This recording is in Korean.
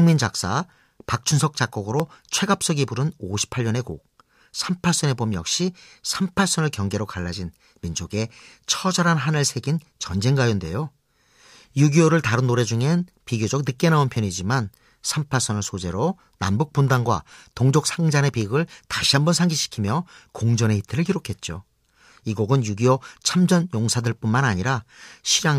작사, 박준석 작곡으로 최갑석이 부른 58년의 곡, 38선의 봄 역시 38선을 경계로 갈라진 민족의 처절한 한을 새긴 전쟁가요인데요. 6.25를 다룬 노래 중엔 비교적 늦게 나온 편이지만 38선을 소재로 남북 분단과 동족 상잔의 비극을 다시 한번 상기시키며 공전의 히트를 기록했죠. 이 곡은 6.25 참전 용사들뿐만 아니라